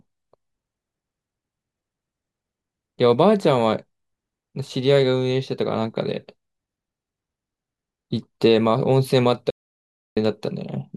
う、いや、おばあちゃんは知り合いが運営してたからなんかで行って、まあ、温泉もあった泉だったんだよね。